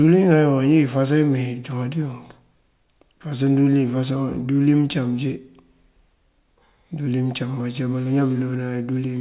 Díwëlin ifasoŋ iyímee cumaţ unk ifasoŋ. Díwëlin ifasoŋ díwëlin mëcam ací, díwëlin mëncam aci, baloŋ ajá bundoonan díwëlin